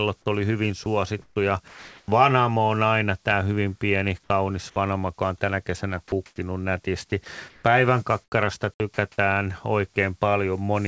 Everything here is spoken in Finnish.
kellot oli hyvin suosittuja. Vanamo on aina tämä hyvin pieni, kaunis Vanamo, joka on tänä kesänä kukkinut nätisti. Päivän kakkarasta tykätään oikein paljon. Moni